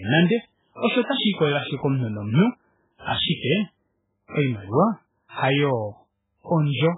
neenande osho ota shiikolele ashike komunhu nomunhu ashike oimaliwa hayo odjo